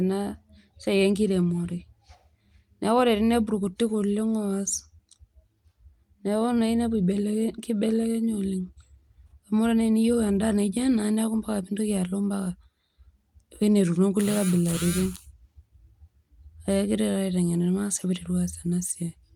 ena siai enkiremore. neeku ore pee inepu irkutik oleng oas. kibelekenya oleng. amu ore naa eniyieu edaa naijo ena mpaka nilo enetii kulie kabilaritin. neeku kegirae taata aiteng'en irmaasae pee ees eana siai.